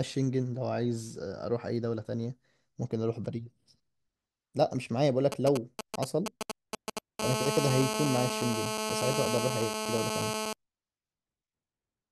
الشنجن لو عايز اروح اي دولة تانية ممكن اروح باريس لا مش معايا بقول لك لو حصل فانا كده كده هيكون معايا الشنجن فساعتها اقدر اروح اي دولة تانية